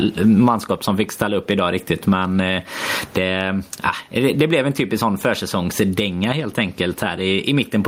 manskap som fick ställa upp idag riktigt. Men eh, det, ja, det blev en typisk sån försäsongsdänga helt enkelt här i, i mitten på